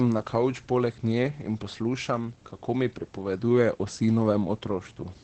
na kavč poleg nje in poslušam, kako mi pripoveduje o sinovem otroštvu.